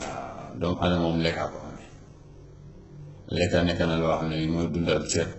waaw doomu adama moom lekk a ko ame. Lekk nekk na loo xam ne ni mooy dundal cër,